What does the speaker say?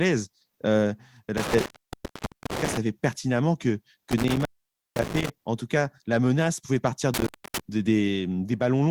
l'aise. la, savait pertinemment que, en tout cas, la menace pouvait partir des, ballons